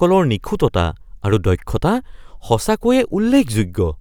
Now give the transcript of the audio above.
নিখুঁততা আৰু দক্ষতা সঁচাকৈয়ে উল্লেখযোগ্য।